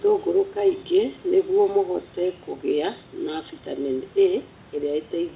itũngũrũ kaingĩ nĩguo mũhote kũgĩa na bitamini A, ĩrĩa